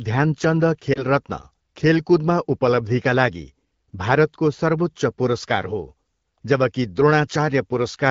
ध्यानचन्द खेल रत्न खेलकुदमा उपलब्धिका लागि भारतको सर्वोच्च पुरस्कार हो, जबकि द्रोणाचार्य पुरस्कारले